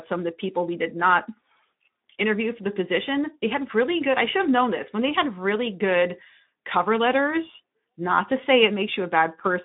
some of the people we did not interview for the position, they had really good, I should have known this, when they had really good cover letters, not to say it makes you a bad person